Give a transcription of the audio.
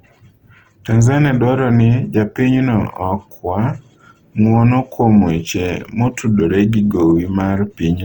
Tanzania dwaro ni Japinyno okwa ng'uono kuom weche motudore gi gowi mar pinyno